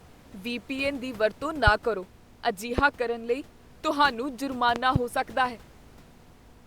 ਵੀ. P. N. ਦੀ ਵਰਤੋਂ ਨਾ ਕਰੋ। ਅਜਿਹਾ ਕਰਨ ਲਈ ਤੁਹਾਨੂੰ ਜੁਰਮਾਨਾ ਹੋ ਸਕਦਾ ਹੈ।